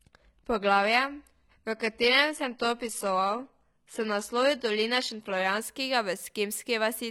Poglavje, v katerem sem to opisoval, sem naslovil Dolina šentflorjanska v eskimski vasici.